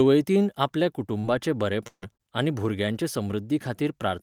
पर्वैतीन आपल्या कुटुंबाचे बरेपण, आनी भुरग्यांचे समृध्दीखातीर प्रार्थना